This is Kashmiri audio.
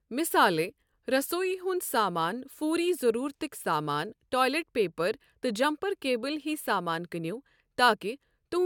مثالے رسویی ہٗند سامان فوری ضٔروٗرتکۍ سامان، ٹایلٮ۪ٹ پیپر تہٕ جمپر كیبل ہوۍ سامانہٕ كٕنِو تاكہِ تُہٕندۍ